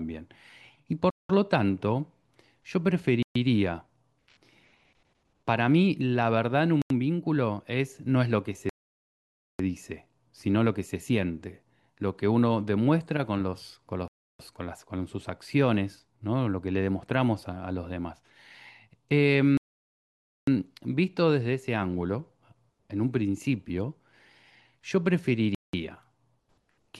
también. Y por lo tanto, yo preferiría para mí, la verdad en un vínculo es, no es lo que se dice, sino lo que se siente, lo que uno demuestra con los, con los, con las, con sus acciones, ¿no? Lo que le demostramos a, a los demás. Em, visto desde ese ángulo, en un principio, yo preferiría